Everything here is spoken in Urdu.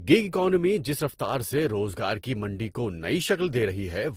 گیگ اکانومی جس رفتار سے روزگار کی منڈی کو نئی شکل دے رہی ہے